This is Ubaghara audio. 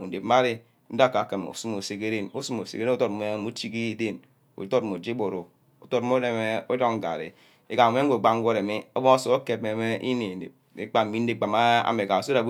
ndo akakame usume usa ke ren. uchìgi den. udotmere uj́e iburu. udot mme urong garrî ugame wor ugbaigi uremi. ureme înenep banga ame so that